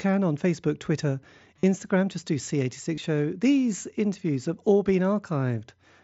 can on Facebook, Twitter, Instagram. Just do C86 Show. These interviews have all been archived.